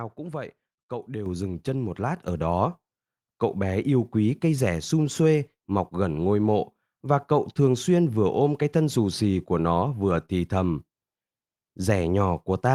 cũng vậy, cậu đều dừng chân một lát ở đó. Cậu bé yêu quý cây rẻ sum xuê mọc gần ngôi mộ, và cậu thường xuyên vừa ôm cái thân xù xì của nó vừa thì thầm. Rẻ nhỏ của ta,